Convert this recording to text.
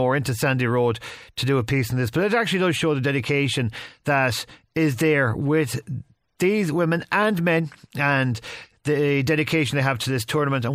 into Sandy Road to do a piece on this. But it actually does show the dedication that is there with these women and men and the dedication they have to this tournament and